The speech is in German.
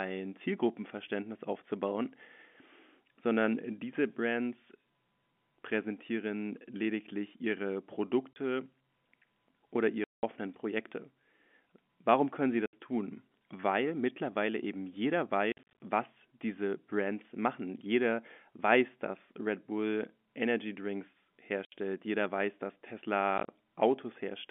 ein Zielgruppenverständnis aufzubauen, sondern diese Brands präsentieren lediglich ihre Produkte oder ihre offenen Projekte. Warum können sie das tun? Weil mittlerweile eben jeder weiß, was diese Brands machen. Jeder weiß, dass Red Bull Energy Drinks herstellt. Jeder weiß, dass Tesla Autos herstellt.